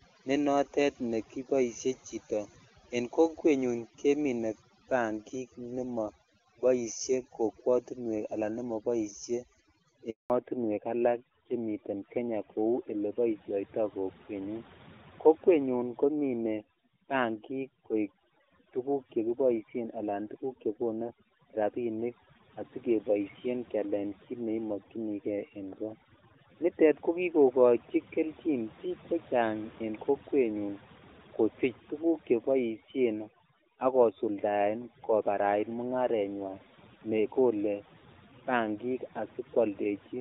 ko notet neboishe chito en kokwet yun kemine bangik ne moorhen kokwetuwek ala ne mobile ematowek alak en Kenya kou oleboishoitoi kokwet nyun kokwenyun komine bangik koik tuguk chekiboishen anan tuguk chekonu rabinik asikeboishen kealen kit neimokyini jei en kot nitet ko kikokochi kelchin bik chechang en kokwet nyun kosich tuguk cheboishen ak kosuldae kobarait mungarenywan ne kole bangik asikwoldechi